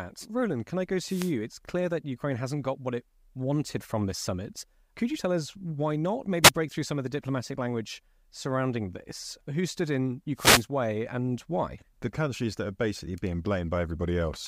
that. Roland, can I go to you? It's clear that Ukraine hasn't got what it wanted from this summit. Could you tell us why not? Maybe break through some of the diplomatic language surrounding this. Who stood in Ukraine's way and why? The countries that are basically being blamed by everybody else,